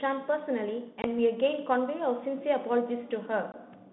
Chan personally and we again convey our sincere apologies to her